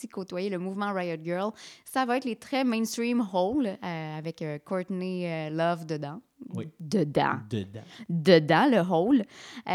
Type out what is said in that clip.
côtoyer le mouvement Riot Girl, ça va être les très mainstream Hole euh, avec euh, Courtney euh, Love dedans. Oui. Dedans. Dedans. Dedans, le hall.